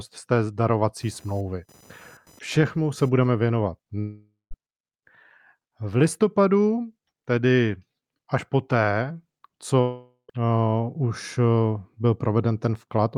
z té zdarovací smlouvy. Všechnu se budeme věnovat, V listopadu, tedy až poté, co uh, už uh, byl proveden ten vklad